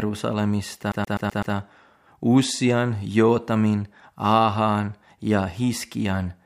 Jerusalemista, Ussian, Jootamin, Ahaan ja Hiskian,